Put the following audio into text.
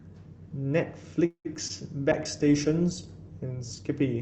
Netflix Bagstationz and Skippy